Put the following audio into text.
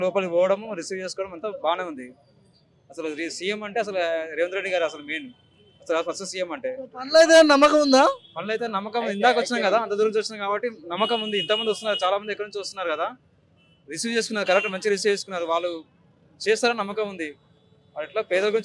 లోపలికి పోవడం రిసీవ్ చేసుకోవడం అంతా బాగానే ఉంది అసలు సీఎం అంటే అసలు రేవంత్ రెడ్డి గారు అసలు మెయిన్ అసలు ఫస్ట్ సీఎం అంటే అయితే నమ్మకం ఉందా అయితే నమ్మకం ఇందాక వచ్చినాం కదా అంత దూరం నుంచి వచ్చినాం కాబట్టి నమ్మకం ఉంది ఇంతమంది వస్తున్నారు చాలా మంది ఎక్కడి నుంచి వస్తున్నారు కదా రిసీవ్ చేసుకున్నారు కరెక్ట్ మంచి రిసీవ్ చేసుకున్నారు వాళ్ళు చేస్తారని నమ్మకం ఉంది అట్లా పేదల గురించి